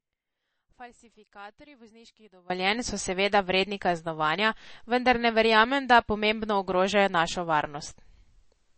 dovoljenj so seveda vredni kaznovanja, vendar ne verjamem, da pomembno ogrožajo našo varnost.